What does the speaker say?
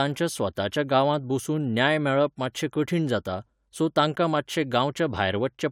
तांच्या स्वताच्या गांवांत बसून न्याय मेळप मातशें कठीण जाता, सो तांकां मातशें गांवच्या भायर वच्चें